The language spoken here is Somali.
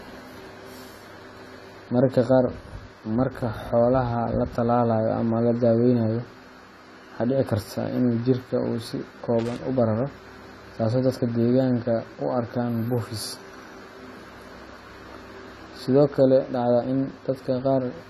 Mararka qaar, marka xoolaha la tallaalayo ama la daaweynayo, waxaa dhici karta in jirka uu si kooban u bararo, taasoo dadka deegaanka u arkaan “buufis.” Waxaa sidoo kale dhacda in dadka qaar